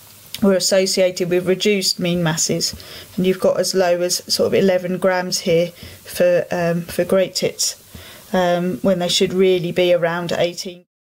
were associated with reduced mean masses, and you've got as low as sort of 11 grams here for um, for great tits um, when they should really be around 18 grams